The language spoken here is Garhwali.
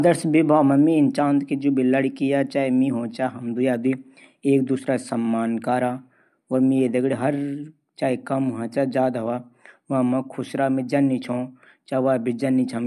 क्वी भैर रैण वाली दोस्त मेथे मिलनू आंदी तू मि विंकू बुल्दु की कुर्ता सुलार पैन त मिकू यही बुल्द